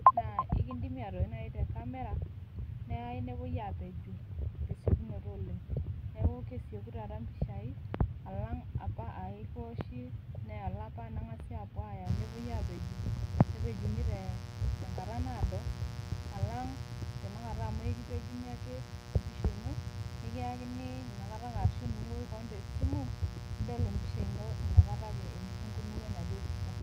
na ekidimi atosh te camera neyai nikipuoi airiwaki tinasimu ino neakubkesieki taaata mpishai neya olapa nengasai apuo apej netumi tenkata naado alang tanakata amu ekipejini empisha ino nikiyakini tanakata ashu iwosh tesimu ino nidol empisha ino inakata ake